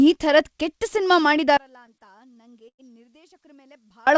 ಈ ಥರದ್ ಕೆಟ್ಟ್ ಸಿನ್ಮಾ ಮಾಡಿದಾರಲ ಅಂತ ನಂಗೆ ನಿರ್ದೇಶಕ್ರ ಮೇಲೆ ಭಾಳ